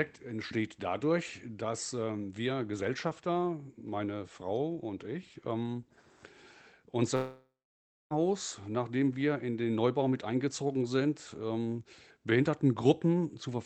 entsteht dadurch, dass ähm, wir Gesellschafter, meine Frau und ich, ähm, unser Einfamilienhaus, nachdem wir in den Neubau mit eingezogen sind, ähm, behinderten Gruppen zur